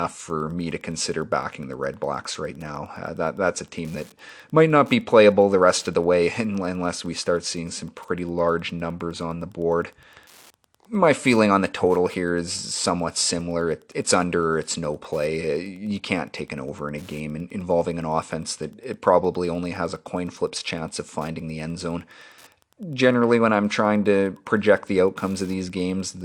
enough for me to consider backing the Red Blacks right now. Uh, that that's a team that might not be playable the rest of the way unless we start seeing some pretty large numbers on the board my feeling on the total here is somewhat similar. It, it's under it's no play. Uh, you can't take an over in a game in, involving an offense that it probably only has a coin flip's chance of finding the end zone. Generally, when I'm trying to project the outcomes of these games,